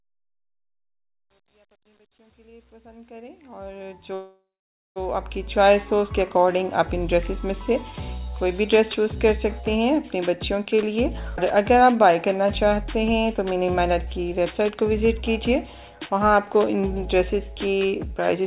add किए गए हैं जो भी आप अपनी बच्चियों के लिए पसंद करें और जो आपकी चॉइस हो उसके अकॉर्डिंग आप इन ड्रेसेस में से कोई भी ड्रेस चूज़ कर सकते हैं अपने बच्चियों के लिए अगर आप बाय करना चाहते हैं तो मिनी माइनर की वेबसाइट को विज़िट कीजिए वहाँ आपको इन ड्रेसेस की प्राइजेस